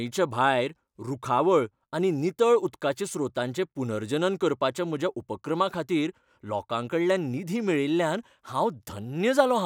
भायर रूखावळ आनी नितळ उदकाच्या स्रोतांचें पुनर्जनन करपाच्या म्हज्या उपक्रमाखातीर लोकांकडल्यान निधी मेळिल्ल्यान हांव धन्य जालों हांव.